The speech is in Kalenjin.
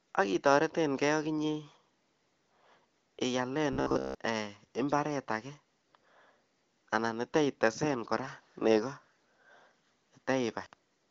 akitoretengei akinye iyalen akot imbaret age anan iteitesen kora neko teibai